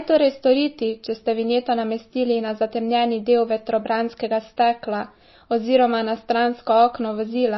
torej storiti, če ste vinjeto namestili na zatemnjeni del vetrobranskega stekla oziroma na stransko okno vozila?